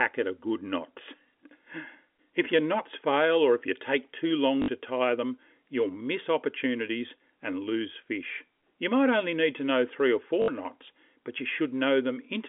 packet of good knots. If your knots fail or if you take too long to tie them, you'll miss opportunities and lose fish. You might only need to know three or four knots, but you should know them